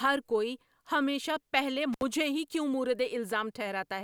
ہر کوئی ہمیشہ پہلے مجھے ہی کیوں مورد الزام ٹھہراتا